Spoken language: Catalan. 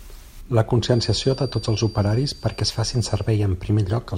La conscienciació de tots els operaris perquè es facin servei en primer lloc